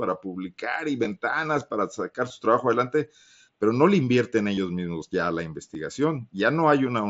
para publicar y ventanas para sacar su trabajo adelante, pero no le invierten ellos mismos ya la investigación. Ya no hay una